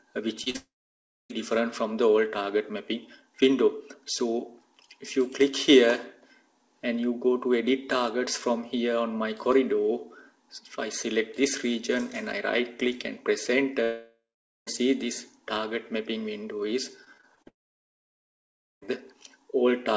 which is different from the old target mapping window. So if you click here and you go to edit targets from here on my corridor If I select this region and I right click and press enter see this target mapping window is the old